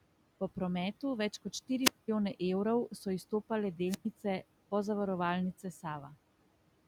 Po prometu, več kot štiri milijone evrov, so izstopale delnice Pozavarovalnice Sava.